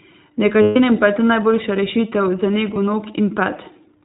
Nekaterim pa je to najboljša rešitev za nego nog in pet.